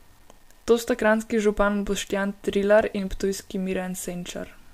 To sta kranjski župan Boštjan Trilar in ptujski Miran Senčar.